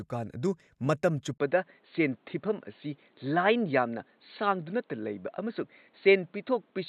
ꯗꯨꯀꯥꯟ ꯑꯗꯨ ꯃꯇꯝ ꯆꯨꯞꯄꯗ ꯁꯦꯟ ꯊꯤꯐꯝ ꯑꯁꯤ ꯂꯥꯏꯟ ꯌꯥꯝꯅ ꯁꯥꯡꯗꯨꯅꯇ ꯂꯩꯕ ꯑꯃꯁꯨꯡ ꯁꯦꯟ ꯄꯤꯊꯣꯛ-ꯄꯤꯁꯤꯟ